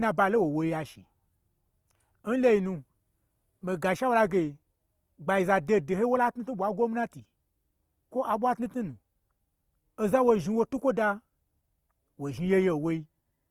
yi aba lon wo n woiya shi, n loinu, miga shaura ge, gbagyiza doho doho yi n wola tnutnu ɓwa ngwomnati, kwo aɓwa tnutnu nu, n wo zhni wo twu kwo da, wo zhni yeyen woi,